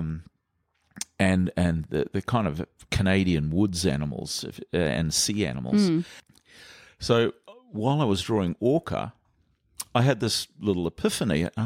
and and the, the kind of Canadian woods animals uh, and sea animals. Mm. So while I was drawing orca, I had this little epiphany. I